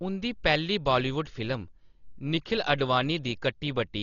उंʼदी पैह्‌ली बॉलीवुड फिल्म निखिल आडवाणी दी कट्टी-बट्टी